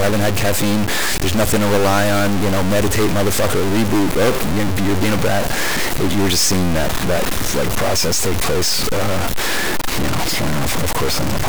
haven't had caffeine. There's nothing to rely on. You know, meditate, motherfucker. Reboot. Oh, you're, you're being a brat. It, you were just seeing that that like process take place. Uh, you know, uh, of, of, course, I'm